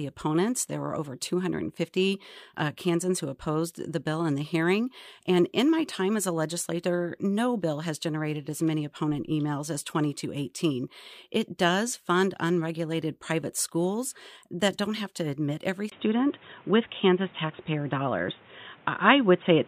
the opponents. There were over 250 uh, Kansans who opposed the bill in the hearing. And in my time as a legislator, no bill has generated as many opponent emails as 2218. It does fund unregulated private schools that don't have to admit every student with Kansas taxpayer dollars. I would say it's